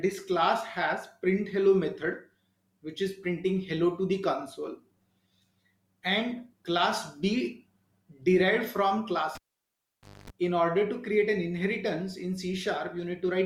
this class has print hello method which is printing hello to the console and class B derived from class In order to create an inheritance in C sharp, you need to write